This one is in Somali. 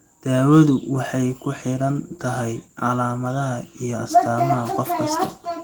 Daawadu waxay ku xidhan tahay calaamadaha iyo astaamaha qof kasta.